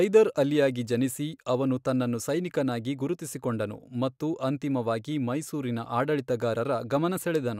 ಹೈದರ್ ಅಲಿಯಾಗಿ ಜನಿಸಿ, ಅವನು ತನ್ನನ್ನು ಸೈನಿಕನಾಗಿ ಗುರುತಿಸಿಕೊಂಡನು ಮತ್ತು ಅಂತಿಮವಾಗಿ ಮೈಸೂರಿನ ಆಡಳಿತಗಾರರ ಗಮನ ಸೆಳೆದನು.